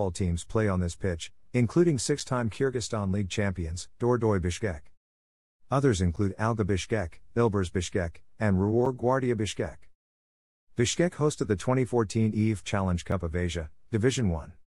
teams play on this pitch, including six time Kyrgyzstan League champions, Dordoy Bishkek. Others include Alga Bishkek, Ilbirs Bishkek, and Ruor Guardia Bishkek. Bishkek hosted the 2014 EVE Challenge Cup of Asia, Division 1.